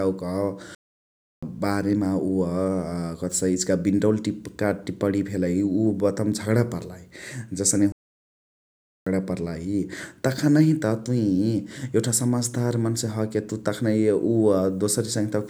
बारेमा उअ कथसाइ इचिका बिनडौल बिनडौल टिपिका टिपणी भेलइ उ बाटवमा झगणा पर्लाई । जसने झगणा पर्लाई । तखानही त तुइ एउठा समझदार मन्से हखके तखानही उअ दोसर सङहतियावक